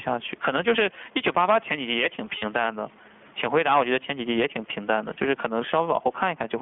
下去？可能就是一九八八前几集也挺平淡的，请回答我觉得前几集也挺平淡的，就是可能稍微往后看一看就